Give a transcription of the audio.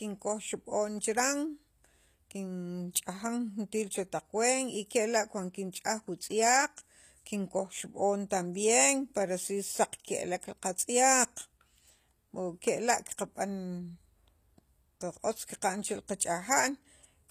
kinkoj xib'on chiran kin ch'ajan juntir chetaq ween y kela' cuand kinch'aj wutz'yaq kinkoj xib'on tambien para so saq ke'lek li qatz'yaq wo kela' qab'an qa otz qa'n che qach'ajan